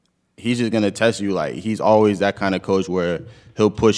he's just gonna test you. Like he's always that kind of coach where he'll push